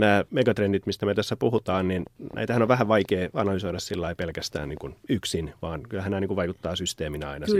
nämä megatrendit, mistä me tässä puhutaan, niin näitähän on vähän vaikea analysoida sillä pelkästään niin kuin yksin, vaan kyllähän nämä niin kuin vaikuttaa systeeminä aina kyllä,